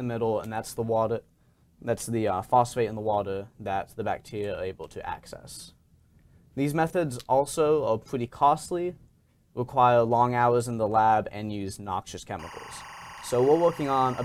middle, and that's the water, that's the uh, phosphate in the water that the bacteria are able to access. These methods also are pretty costly, require long hours in the lab, and use noxious chemicals. So we're working on a